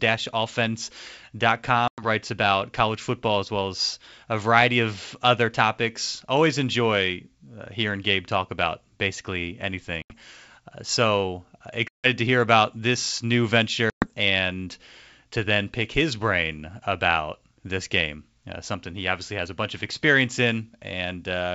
westcoast-offense.com. Writes about college football as well as a variety of other topics. Always enjoy uh, hearing Gabe talk about basically anything. Uh, so excited to hear about this new venture and to then pick his brain about this game. Uh, something he obviously has a bunch of experience in, and uh,